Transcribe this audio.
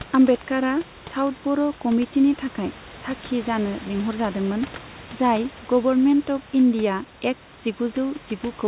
आम्बेडकारआ साउथब'र' कमितिनि थाखाय साखी जानो लिंहरजादोंमोन, जाय गबरमेन्ट अफ इन्दिया एक्त जिगुजौ जिगुखौ